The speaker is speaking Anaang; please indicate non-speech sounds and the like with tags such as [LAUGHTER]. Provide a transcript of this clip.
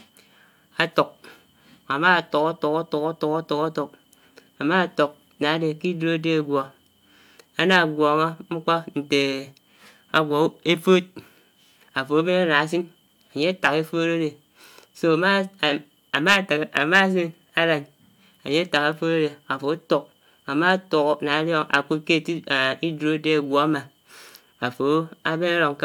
átuk, àmà tuk, átuk. átuk. tuk. tuk. tuk àmà tuk nà ádè kè idòd ádè ágwó ànà ágwóngó mkpó nté, ágwó éfód, àfò bén ádàn ásin ányè tàk èfód ádé so àmà [HESITATION] ásin ádán, ányè tàk éfód ádé àfò átuk, ámá tuk nà álung ákud kè átidót, ahn ké idòt ádè ágwó ámá áfò ábèn ádóng ké